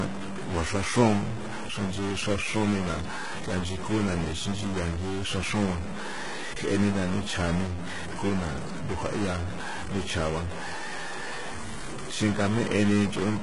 juaxraxrun xran nchi xraxro nii naa ncha nchi ku naa nii ixin ncha nchi xraxrua na je nii naa ni chja ne ko naa rujaya nichja ba xinga mee nii